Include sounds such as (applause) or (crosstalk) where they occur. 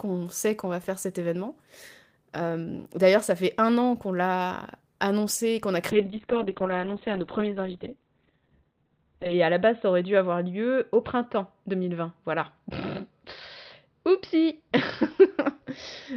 qu'on sait qu'on va faire cet événement. D'ailleurs, ça fait un an qu'on l'a annoncé, qu'on a créé le Discord et qu'on l'a annoncé à nos premiers invités. Et à la base, ça aurait dû avoir lieu au printemps 2020. Voilà. (laughs) Oupsie (laughs)